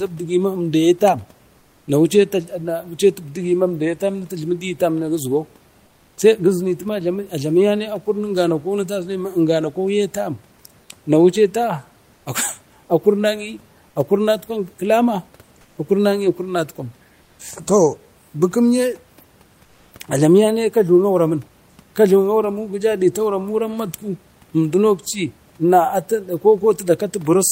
dabdi gima əmdeye tam, na wucenta atubdigi ma əmdiye tam na atu ajlemi digi tam sai gazgoinitu ma a jlamiyane akurnun ganakan na daci aiman gijgo, ajhamiyane akurnu ngaralen na atab dai ma ndoanatan ye tam na daci aiman gizgo wueenta akunna i akurna tam kilama akurna i akurnatam, toh bikimye ajlamiyane ka jluwin aguramun, gijaditu agu ramu na atu dakoko tikci na dakati birsim